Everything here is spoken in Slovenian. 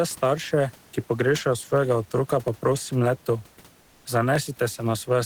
starše, ki pogrešajo svojega otroka, pa prosim le to: 'Zanesite se na svoje